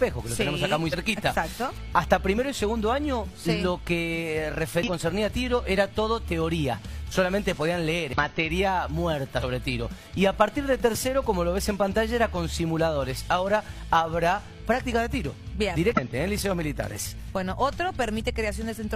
Espejo, que lo tenemos acá muy cerquita. Exacto. Hasta primero y segundo año lo que refería concernía tiro era todo teoría. Solamente podían leer, materia muerta sobre tiro. Y a partir de tercero, como lo ves en pantalla, era con simuladores. Ahora habrá práctica de tiro. Bien. Directamente en liceos militares. Bueno, otro permite creación de centros